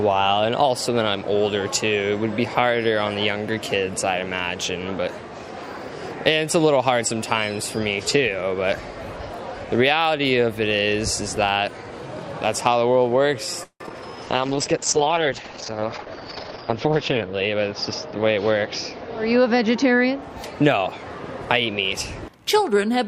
while, and also when I'm older too. It would be harder on the younger kids, i imagine, but it's a little hard sometimes for me too. But the reality of it is, is that that's how the world works. Animals get slaughtered, so unfortunately, but it's just the way it works. Are you a vegetarian? No, I eat meat. Children have